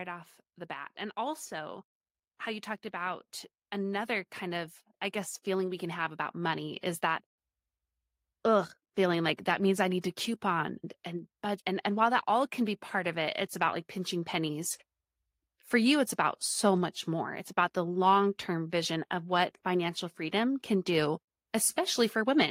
off the bat. And also how you talked about another kind of, I guess, feeling we can have about money is that ugh feeling like that means I need to coupon and but and and while that all can be part of it, it's about like pinching pennies. For you, it's about so much more. It's about the long term vision of what financial freedom can do, especially for women.